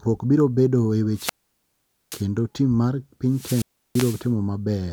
lokruok biro bedo e kendo tim mar piny timo maber